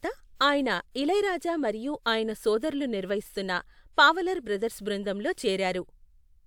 ఆయన ఇళయరాజా మరియు ఆయన సోదరులు నిర్వహిస్తున్న పావలర్ బ్రదర్స్ బృందంలో చేరారు.